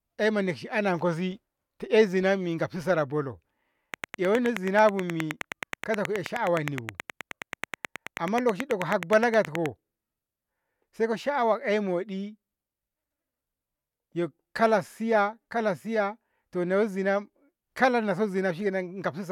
ek manakshi anakoshi to eizinammi ko gabto sara bolo yowanno zinabummi kada ko'e sha'awannibu amma lokashi ko hatko balagatko saiko sha'awa 'yi moɗi yo kala siy kal siya to kala so zina shine ko gafsi